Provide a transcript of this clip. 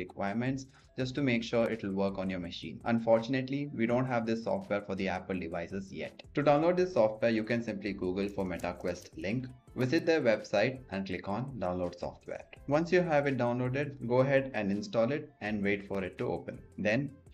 requirements just to make sure it'll work on your machine. Unfortunately, we don't have this software for the Apple devices yet. To download this software, you can simply Google for MetaQuest link, visit their website and click on download software. Once you have it downloaded, go ahead and install it and wait for it to open. Then